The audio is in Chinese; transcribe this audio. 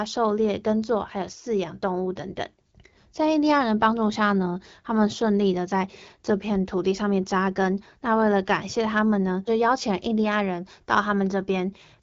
狩猎、耕作，还有饲养动物等等。在印第安人帮助下呢，他们顺利的在这片土地上面扎根。那为了感谢他们呢，就邀请印第安人到他们这边